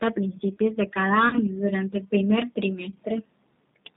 a principios de cada año, durante el primer trimestre.